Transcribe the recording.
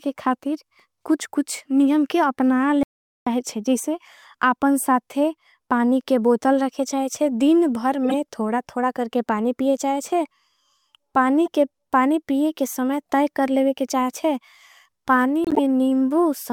के खातिर कुछ कुछ नियम के अपनाया लेवे। चाहे चाहे जिसे आपन साथे पानी के बोतल रखे चाहे। चाहे जिन भर में थोड़ा थोड़ा करके पानी पिये चाहे चाहे। पानी के पानी पिये के समय तै कर लेवे के चाहे चाहे पानी में। निम्बू,